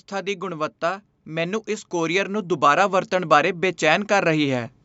ਦੀ ਗੁਣਵੱਤਾ ਮੈਨੂੰ ਇਸ ਕੋਰੀਅਰ ਨੂੰ ਦੁਬਾਰਾ ਵਰਤਣ ਬਾਰੇ ਬੇਚੈਨ ਕਰ ਰਹੀ ਹੈ।